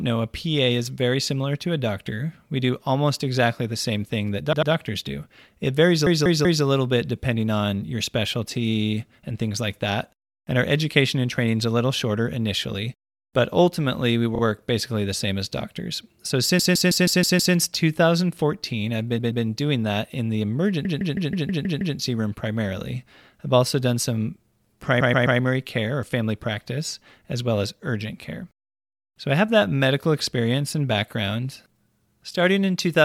know, a PA is very similar to a doctor. We do almost exactly the same thing that doctors do. It varies a little bit depending on your specialty and things like that and our education and training is a little shorter initially, but ultimately we work basically the same as doctors. So since 2014, I've been doing that in the emergency room primarily. I've also done some primary care or family practice, as well as urgent care. So I have that medical experience and background. Starting in